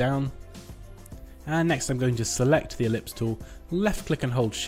down. And next I'm going to select the ellipse tool, left click and hold